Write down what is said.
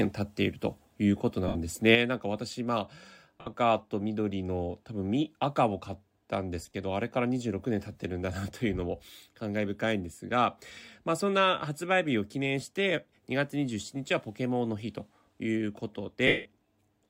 経っているということなんですね。なんか私、まあ、赤と緑の多分み赤を買ったんですけど、あれから26年経ってるんだなというのも 感慨深いんですが、まあそんな発売日を記念して2月27日はポケモンの日ということで、